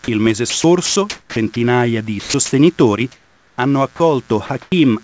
Il mese scorso centinaia di sostenitori hanno accolto Hakim